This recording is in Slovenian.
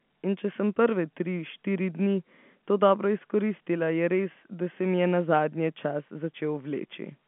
In če sem prve tri, štiri dni to dobro izkoristila, je res, da se mi je nazadnje čas začel vleči.